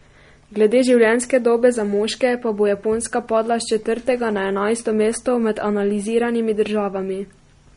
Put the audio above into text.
Glede življenjske dobe za moške pa bo Japonska padla s četrtega na enajsto mesto med analiziranimi državami.